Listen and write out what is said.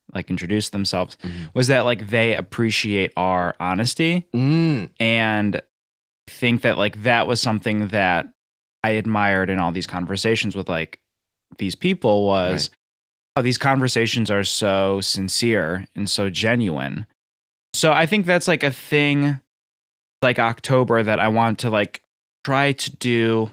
like introduce themselves, mm-hmm. was that like they appreciate our honesty. Mm. And think that like that was something that I admired in all these conversations with like these people was right. wow, these conversations are so sincere and so genuine. so I think that's like a thing. like October that I want to like try to do